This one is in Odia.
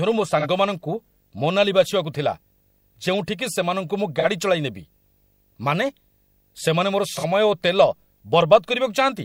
ମୋ ସାଙ୍ଗମାନଙ୍କୁ ମନାଲି ବାଛିବାକୁ ଥିଲା, ଯେଉଁଠିକି ସେମାନଙ୍କୁ ମୁଁ ଗାଡ଼ି ଚଳାଇ ନେବି। ମାନେ, ସେମାନେ ମୋର ସମୟ ଓ ତେଲ ବରବାଦ କରିବାକୁ ଚାହାଁନ୍ତି!